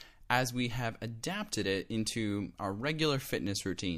as we have adapted it into our regular fitness routines.